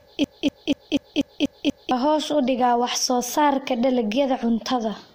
hoos u dhigay wax soo saarka dalagyada cuntada.